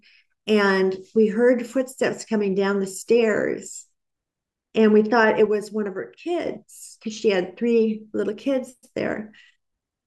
and we heard footsteps coming down the stairs and we thought it was one of her kids because she had three little kids there.